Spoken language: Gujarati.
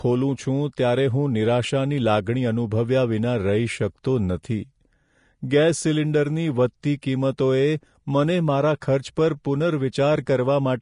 ખોલું છું, ત્યારે હું નિરાશાની લાગણી અનુભવ્યા વિના રહી શકતો નથી. ગેસ સિલિન્ડરની વધતી કિંમતોએ મને મારા ખર્ચ પર પુનર્વિચાર કરવા માટે